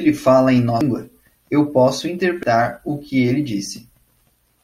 ele fala em nossa língua, eu posso interpretar o que ele disse.